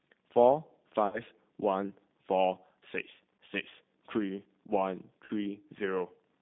four five one four six six three one three zero